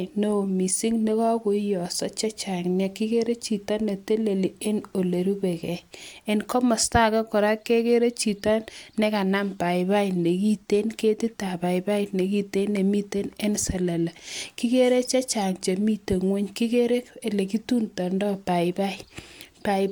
neo mising ne kagoiyoso chechang nea. Kigere chito ne teleli en ole rubegei. En komasta age kora kegere chito nekanam paipai nekiten, ketitab paipai nekiten nemiten en selele. Kigere chechang chemiten ng'uny. Kigere ele kitutondoi paipai Paipai